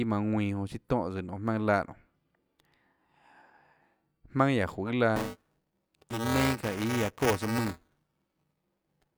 laã iã neinâ çaã íâ aã çóã tsøã mùnã